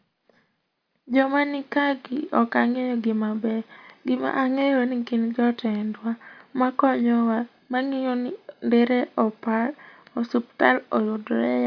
Joma ni kagi okange'yogi maber, gimange'yo ni gin jotendwa makonyowa, mangiyo ni ndere opa ,osuptal oyudre